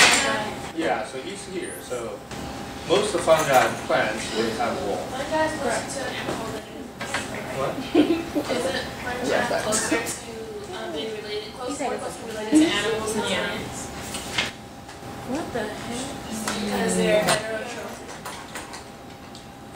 Yeah, so he's here. So most of the fungi plants will have a wall. What? Isn't fungi closer to um, being related, closer related to animals than plants? What the heck? Because they're heterotrophic.